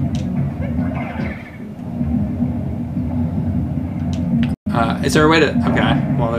Uh, is there a way to? Okay. Well,